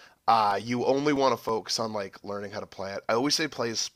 Uh, you only want to focus on like learning how to play it. I always say play